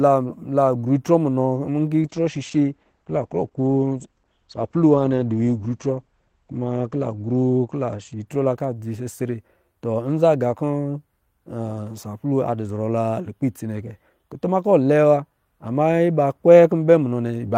la gra itrɔ munɔ nkɔ̄ itrɔ shishe la krɔ ku, sapru nwa nnɛ adɔ̄ nwa igru itrɔ nwa, kɔ̄ la gru kɔ̄ la shi itrɔ la kɔ̄ adzi sesere tɔ nza agā kɔ̄ sapra dɔ̄ zɔrɔ la ludkpɛ itsi nnɛ kɛ kutu ma kɔ̄ lɛ wa ama iba kwe kɔ̄ nbɛ niba nnɛ nɔ